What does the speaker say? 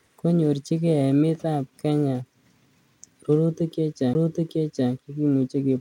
konyorchike emetab Kenya rurutik chechang chekimuche